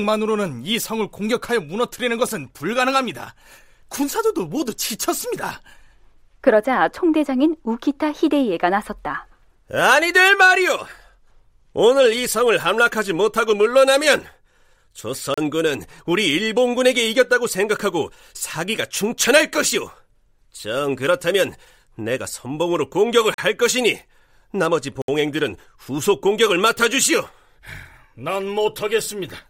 병력만으로는 이 성을 공격하여 무너뜨리는 것은 불가능합니다. 군사들도 모두 지쳤습니다. 그러자 총대장인 우키타 히데이에가 나섰다. 아니들 말이오. 오늘 이 성을 함락하지 못하고 물러나면 조선군은 우리 일본군에게 이겼다고 생각하고 사기가 충천할 것이오. 정 그렇다면 내가 선봉으로 공격을 할 것이니 나머지 봉행들은 후속 공격을 맡아주시오. 난 못하겠습니다.